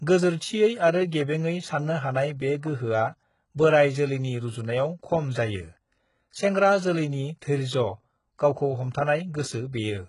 गोजोरथियै आरो गेबेङै साननो हानाय बे गोहोआ बोराइ जोलैनि रुजुनायाव खम जायो, सेंग्रा जोलैनि धैर्ज' गावखौ हमथानाय गोसो बेयो।